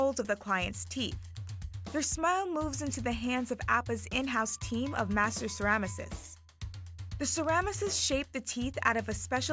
of the client's teeth. Their smile moves into the hands of Apa's in-house team of master ceramicists. The ceramicists shape the teeth out of a special